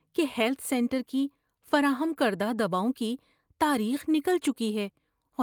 کہ health centre کی فراہم کردہ دواؤں کی تاریخ نکل چکی ہے اور